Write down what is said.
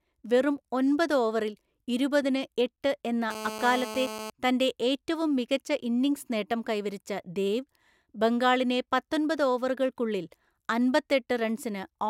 വെറും ഒന്‍പത് ഓവറിൽ ഇരുപതിന് എട്ട് എന്ന അക്കാലത്തെ തൻ്റെ ഏറ്റവും മികച്ച ഇന്നിങ്സ് നേട്ടം കൈവരിച്ച ദേവ്, ബംഗാളിനെ പത്തൊന്‍പത് ഓവറുകൾക്കുള്ളിൽ അമ്പത്തെട്ട് റൺസിന്